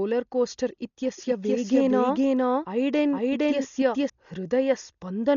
roller coaster इत्यस्य वेगेन Aiden इत्यस्य हृदयस्पन्दनम्